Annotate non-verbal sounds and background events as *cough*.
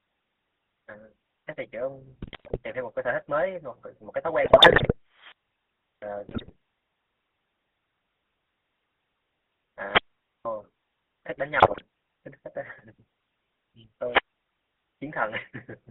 à. thế thì kiểu ông, ông tìm thêm một cái sở thích mới một một cái thói quen mới đó đi tôi à judo thích đánh nhau à? Ừ, chiến thần *laughs*